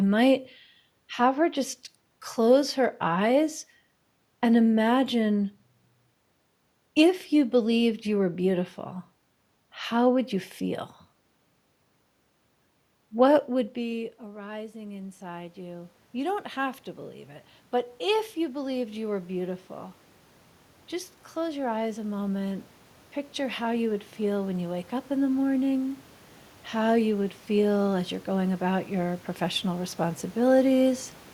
might have her just close her eyes and imagine if you believed you were beautiful how would you feel? What would be arising inside you? You don't have to believe it, but if you believed you were beautiful, just close your eyes a moment. Picture how you would feel when you wake up in the morning, how you would feel as you're going about your professional responsibilities,